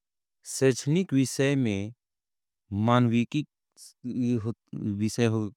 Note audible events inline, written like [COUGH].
सेच्छनिक विषय में मानवीकिक [HESITATION] विषय हो